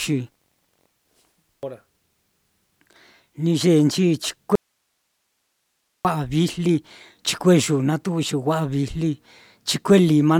ni yeenchi chikue wa'a vijli, chikueyuu naá tuku xi wa'a vijli, chikue lima